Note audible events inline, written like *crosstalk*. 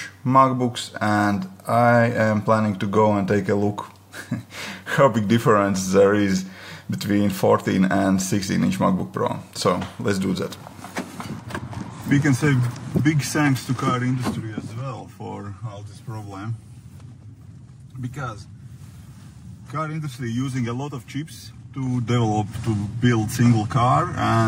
MacBooks and I am planning to go and take a look *laughs* how big difference there is between 14 and 16-inch MacBook Pro. So let's do that we can say big thanks to car industry as well for all this problem because car industry using a lot of chips to develop to build single car and